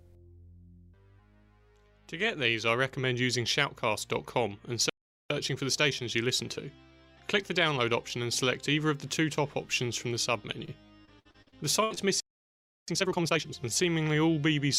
To get these, I recommend using shoutcast.com and searching for the stations you listen to. Click the download option and select either of the two top options from the submenu. The site's missing several common stations, and seemingly all BBC